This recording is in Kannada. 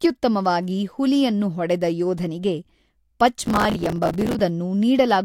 ಅತ್ಯುತ್ತಮವಾಗಿ ಹುಲಿಯನ್ನು ಹೊಡೆದ ಯೋಧನಿಗೆ ಪಚ್ಮಾರ್ ಎಂಬ ಬಿರುದನ್ನು